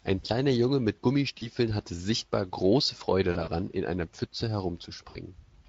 Ein kleiner Junge mit Gummistiefeln hatte sichtbar große Freude daran, in einer Pfütze herumzuspringen.